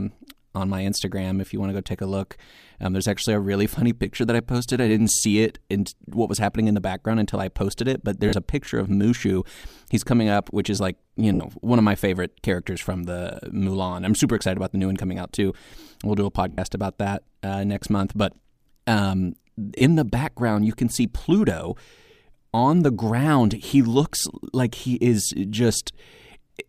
on my Instagram if you want to go take a look. Um, there's actually a really funny picture that I posted. I didn't see it and what was happening in the background until I posted it, but there's a picture of Mushu. He's coming up, which is like, you know, one of my favorite characters from the Mulan. I'm super excited about the new one coming out too. We'll do a podcast about that uh, next month. But um, in the background, you can see Pluto on the ground. He looks like he is just,